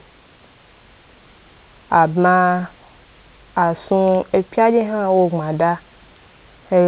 a bma a snu epya dye hna wo gbada, he